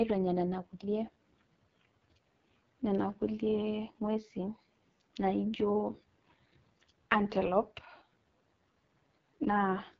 enya nena gwesin naijo antelop naa